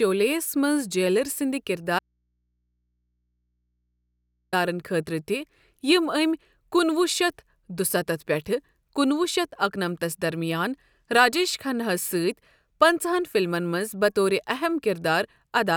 شولے یس منٛزجیلر سٕنٛدِ کِردار کِردارن خٲطرٕ تہِ یِم أمۍ کُنہٕ وُہ شتھ دُستتھ پیٹھہٕ کُنہٕ وُہ شتھ اکہٕ نمتس درمِیان راجیش کھنا ہس سۭتۍ پنَژٕہن فِلمن منٛز بَطورِ اَہم کِردار اَدا